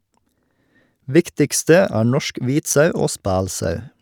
Viktigste er Norsk hvit sau og Spælsau.